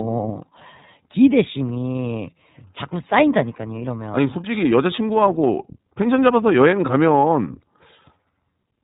기대심이 자꾸 쌓인다니까요. 이러면. 아니 솔직히 여자친구하고 펜션 잡아서 여행 가면